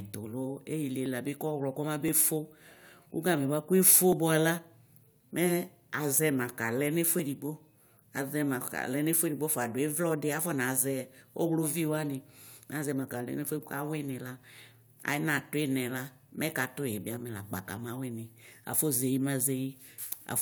nʋɛtʋ lo ɛyiliela kɔwlɔ kɔmabe fo kʋgamɛ bʋakʋ efʋ bʋala mɛ azɛ ma kalɛ nʋ ɛfʋ edigbo fʋadʋ ɩvlodi afɔnazɛ ɔwlɔvi wanɩ azɛma kalɛ nʋ ɛfʋedigbo ka wini la ayɩnatʋ ɩnɛla mɛ ɛkatʋ yɩ bi amɛla kpa kama wɩnɩ afɔ zɛyɩ mɛ azɛyɩ afɔ